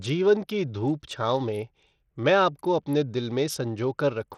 जीवन की धूप छाँव में, मैं आपको अपने दिल में संजोकर